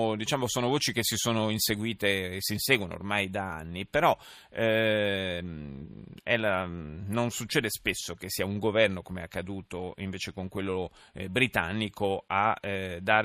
diciamo, sono, voci che si sono inseguite e si inseguono ormai da anni, però ehm, la, non succede spesso che sia un governo, come è accaduto invece con quello eh, britannico, a eh, dare